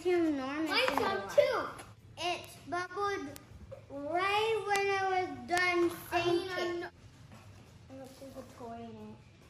enormous. Mine's some too. It bubbled right when it was done sinking. I mean, i Look, there's a toy in